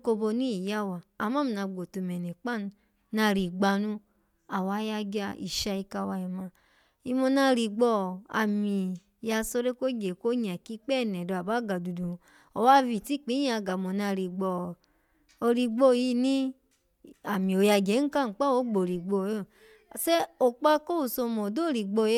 kwobonu yi ya wa, amma ami na gbotumene kpawu, na rigbanu. Awa yagya ishayi kawo yoma. Inmo na rigbo ami ya sore kogye konya kikpene do aba ga dudu owa vitikpi hin ya kamo na rigbo origbo yini ami oya hin kami kpawo ogbo rigbo lo sai okpa ko owuso mo odo rigbo